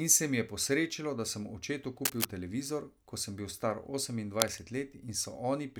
In se mi je posrečilo, da sem očetu kupil televizor, ko sem bil star osemindvajset let in so oni